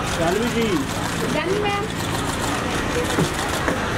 Shalvi जी Janvi जी